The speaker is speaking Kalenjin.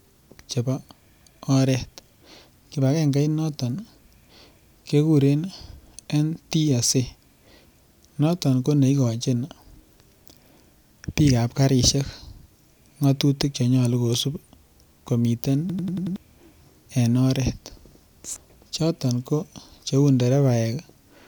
chebo mbar kibagenge I noton keguren NTSA noton ko neigochin bikap karisiek ngatutik Che nyolu kosub komiten en oret choton ko cheu nderebaek